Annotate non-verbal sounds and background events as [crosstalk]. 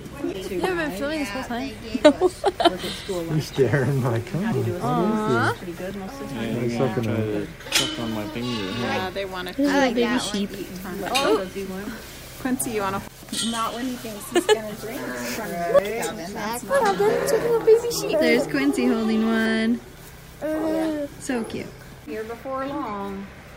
You haven't been filming this whole time? you [laughs] am staring like, come on. Aww. Pretty good most of Yeah, yeah. Sucking yeah. Suck on my finger. Yeah, they oh. want to. I like baby that sheep. Oh. Quincy, you want to? Not when he thinks he's gonna drink Look, Look, Calvin, it's a little baby sheep. There's Quincy holding one. Uh, so cute. Here before long.